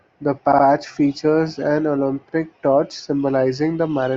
The patch features an Olympic torch, symbolizing the